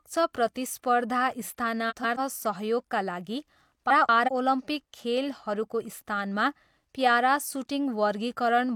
प्रतिस्पर्धा स्थानार्थ सहयोगका लागि, पाराओलम्पिक खेलहरूको स्थानमा प्यारा सुटिङ वर्गीकरण